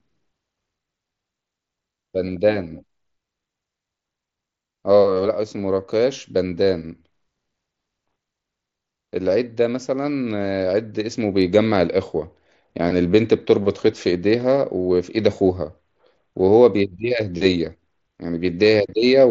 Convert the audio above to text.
بندان اه لا اسمه راكاش بندان العيد ده مثلا عيد اسمه بيجمع الإخوة يعني البنت بتربط خيط في ايديها وفي ايد اخوها وهو بيديها هدية يعني بيديها هدية